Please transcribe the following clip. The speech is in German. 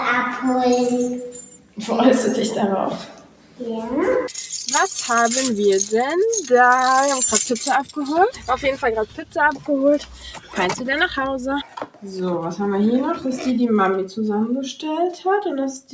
abholen. Freust du dich darauf? Ja. Was haben wir denn da? Wir haben gerade Pizza abgeholt. Auf jeden Fall gerade Pizza abgeholt. Fährst du denn nach Hause? So, was haben wir hier noch? Das ist die, die Mami zusammengestellt hat und das ist